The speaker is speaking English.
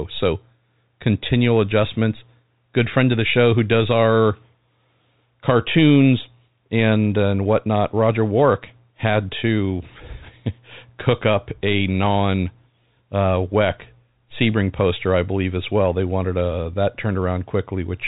So, continual adjustments. Good friend of the show who does our cartoons and and whatnot, Roger Warwick had to cook up a non uh, Sebring poster, I believe, as well. They wanted a, uh, that turned around quickly, which